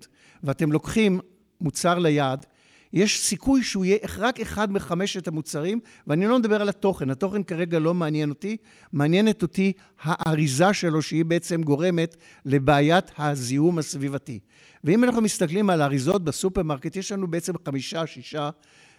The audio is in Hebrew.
ואתם לוקחים מוצר ליד, יש סיכוי שהוא יהיה רק אחד מחמשת המוצרים, ואני לא מדבר על התוכן, התוכן כרגע לא מעניין אותי, מעניינת אותי האריזה שלו, שהיא בעצם גורמת לבעיית הזיהום הסביבתי. ואם אנחנו מסתכלים על האריזות בסופרמרקט, יש לנו בעצם חמישה, שישה